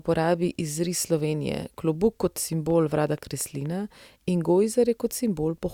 uporabi izris Slovenije, klobuk kot simbol Vlada Kreslina in gojzarje kot simbol